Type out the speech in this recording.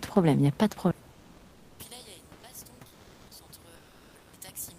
de problème, il n'y a pas de problème. Et puis là, il y a une baston qui commence entre des taximans,